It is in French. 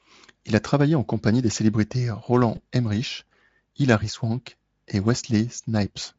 Il a travaillé en compagnie des célébrités Roland Emmerich, Hilary Swank et Wesley Snipes.